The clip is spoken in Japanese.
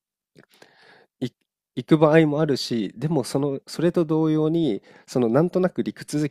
い行く場合もあるし、でもその、それと同様に、そのなんとなく陸続